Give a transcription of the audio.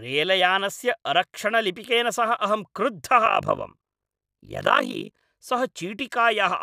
रेलयानस्य अरक्षणलिपिकेन सह अहं क्रुद्धः अभवम्, यदा हि सः चीटिकायाः